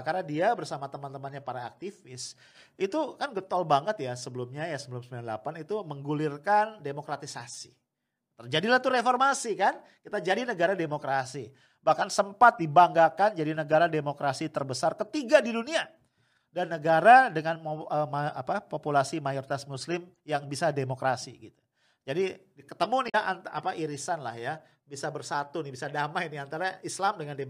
Karena dia bersama teman-temannya para aktivis itu kan getol banget ya sebelumnya ya sebelum 98 itu menggulirkan demokratisasi. Terjadilah tuh reformasi kan, kita jadi negara demokrasi. Bahkan sempat dibanggakan jadi negara demokrasi terbesar ketiga di dunia. Dan negara dengan uh, ma, apa, populasi mayoritas muslim yang bisa demokrasi gitu. Jadi ketemu ya apa irisan lah ya, bisa bersatu nih, bisa damai nih antara Islam dengan